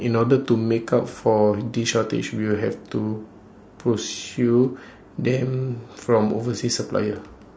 in order to make up for this shortage we'll have to pursue them from overseas suppliers